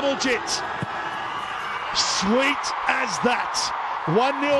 Kamaljit. Sweet as that. 1-0